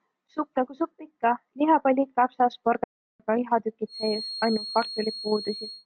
Supp nagu supp ikka, lihapallid, kapsas, porgand ka ihatükid sees, ainult kartulid puudusid.